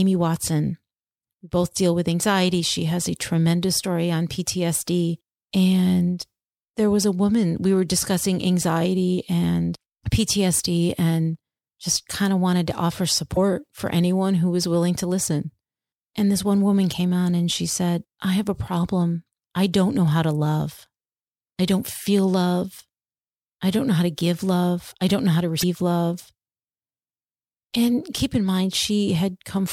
Amy Watson. We both deal with anxiety. She has a tremendous story on PTSD and there was a woman we were discussing anxiety and PTSD and just kind of wanted to offer support for anyone who was willing to listen. And this one woman came on and she said, I have a problem. I don't know how to love. I don't feel love. I don't know how to give love. I don't know how to receive love. And keep in mind, she had come